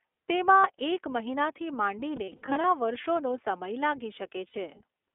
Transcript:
તેમાં એક મહિનાથી માંડીને ઘણા વર્ષોનો સમય લાગી શકે છે.